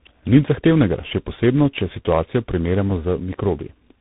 Nič zahtevnega, še posebno, če situacijo primerjamo z mikrobi.